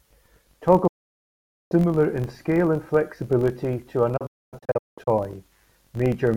Tog'lman similar in scale and flexibility to another Mattel toy, Major